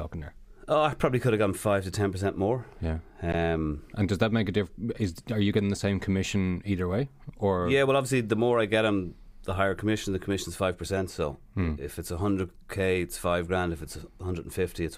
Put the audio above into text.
talking there. Oh, I probably could have gone five to ten percent more. Yeah. Um, and does that make a difference? Is are you getting the same commission either way? Or yeah, well, obviously, the more I get them, the higher commission. The commission's five percent. So hmm. if it's hundred k, it's five grand. If it's one hundred and fifty, it's